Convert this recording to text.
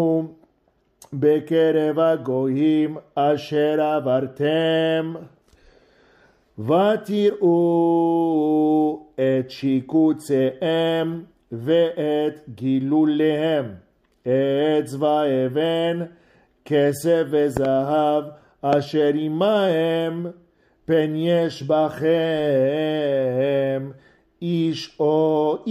בקרב הגויים אשר עברתם ותראו את שיקוציהם ואת גילוליהם, את צבא אבן, כסף וזהב אשר עמהם פן יש בכם איש או